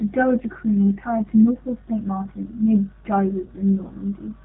the dowager queen retired to Neaufles-Saint-Martin near Gisors in Normandy.